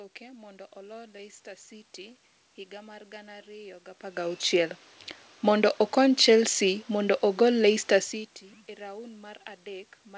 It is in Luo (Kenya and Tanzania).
toke mondo oloyo Leicester City 2016. mondo okony Chelsea mondo ogol leicester city e raun mar adek